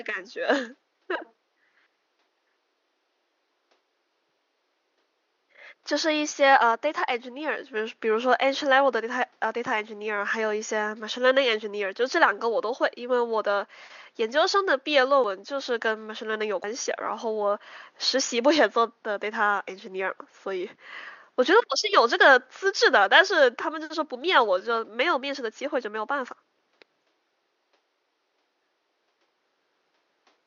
感觉。就是一些呃 data engineer，比如比如说 entry level 的 data 呃 data engineer，还有一些 machine learning engineer，就这两个我都会，因为我的研究生的毕业论文就是跟 machine learning 有关系，然后我实习不也做的 data engineer，嘛所以我觉得我是有这个资质的，但是他们就说不面我，就没有面试的机会，就没有办法